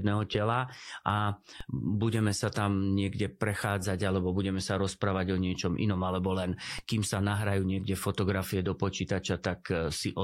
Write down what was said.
jedného tela a budeme sa tam niekde prechádzať alebo budeme sa rozprávať o niečom inom, alebo len kým sa nahrajú niekde fotografie do počítača, tak e, si